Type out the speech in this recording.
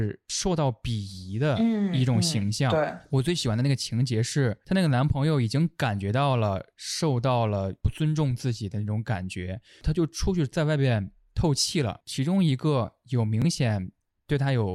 受到鄙夷的一种形象。对我最喜欢的那个情节是，她那个男朋友已经感觉到了受到了不尊重自己的那种感觉，他就出去在外边透气了。其中一个有明显对她有